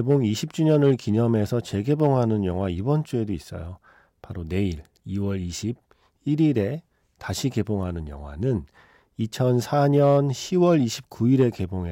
개봉 20주년을 기념해서 재개봉하는 영화 이번 주에도 있어요. 바로 내일 2월 21일에 다시 개봉하는 영화는 2004년 10월 29일에 개봉했던